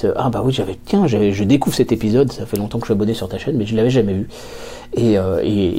euh, « Ah bah oui, j'avais, tiens, je découvre cet épisode, ça fait longtemps que je suis abonné sur ta chaîne, mais je ne l'avais jamais vu. Et,